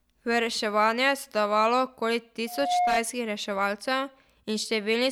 V reševanju je sodelovalo okoli tisoč tajskih reševalcev in številni